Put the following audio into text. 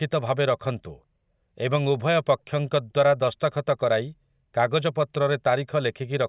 ଭାବେ ରଖନ୍ତୁ ଏବଂ ଉଭୟ ପକ୍ଷଙ୍କ ଦ୍ୱାରା ଦସ୍ତଖତ କରାଇ, କାଗଜପତ୍ରରେ ତାରିଖ ଲେଖିକି